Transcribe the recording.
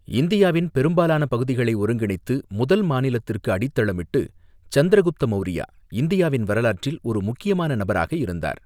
இந்தியாவின் பெரும்பாலான பகுதிகளை ஒருங்கிணைத்து முதல் மாநிலத்திற்கு அடித்தளமிட்டு, சந்திரகுப்த மவுரியா இந்தியாவின் வரலாற்றில் ஒரு முக்கியமான நபராக இருந்தார்.